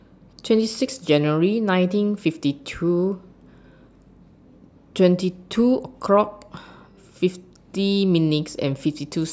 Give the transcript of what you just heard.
twenty six January nineteen fifty two twenty two o'clock fifty minutes and fifty two